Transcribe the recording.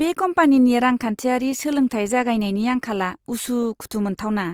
बे कम्पानिनि रांखान्थियारि सोलोंथाय जागायनायनि आंखाला उसु खुथु मोनथावना!